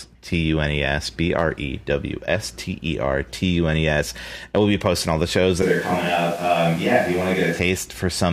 T U N E S B R E W S T E R T U N E S. And we'll be posting all the shows that are coming up. Um, yeah, if you want to get a taste for